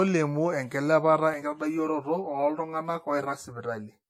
tolimu enkilepata enkitadoyioroto ooltung'anak oirag sipitali